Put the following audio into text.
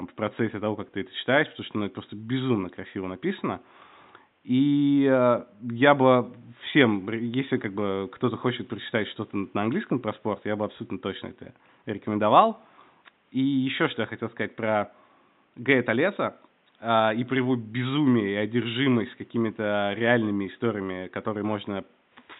в процессе того, как ты это читаешь, потому что ну, это просто безумно красиво написано. И э, я бы всем, если как бы кто-то хочет прочитать что-то на английском про спорт, я бы абсолютно точно это рекомендовал. И еще что я хотел сказать про Грея Леса э, а, и про его безумие и одержимость какими-то реальными историями, которые можно